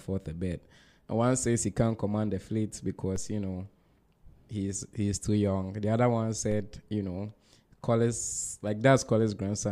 forth a bit. And one says he can't command the fleet because, you know, he's he's too young. The other one said, you know, Corlys, like that's Corlys' grandson.